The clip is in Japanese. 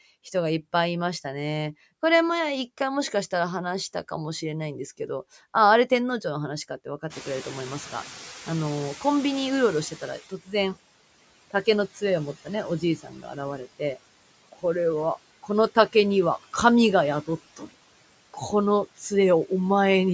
人がいっぱいいましたね。これも一回もしかしたら話したかもしれないんですけどああれ天皇庁の話かって分かってくれると思いますがあのコンビニうろうろしてたら突然竹の杖を持ったねおじいさんが現れて「これはこの竹には神が宿っとるこの杖をお前に